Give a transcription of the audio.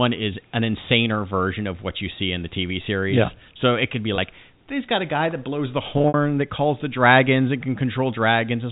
is an insaner version of what you see in the TV series. Yeah. So it could be like he's got a guy that blows the horn that calls the dragons and can control dragons. It's